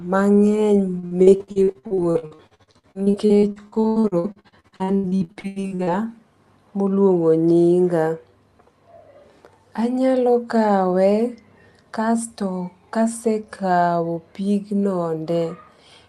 mang'eny meke pur nikech koro angi piga moluongo nyinga. Anyalo kawe kasto kasekawo pignonde